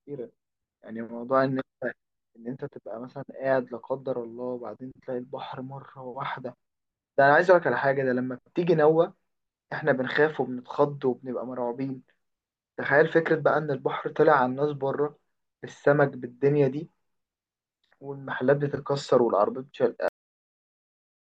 كبيرة يعني موضوع إن أنت إن أنت تبقى مثلا قاعد لا قدر الله وبعدين تلاقي البحر مرة واحدة ده أنا عايز أقولك على حاجة ده لما بتيجي نوة إحنا بنخاف وبنتخض وبنبقى مرعوبين تخيل فكرة بقى إن البحر طلع على الناس بره بالسمك بالدنيا دي والمحلات بتتكسر والعربيات بتشال على